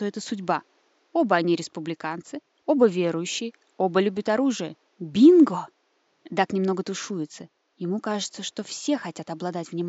это судьба. Оба они республиканцы, оба верующие, оба любят оружие. Бинго! Дак немного тушуется. Ему кажется, что все хотят обладать